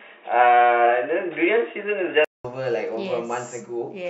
uh durian season is just over like over a month ago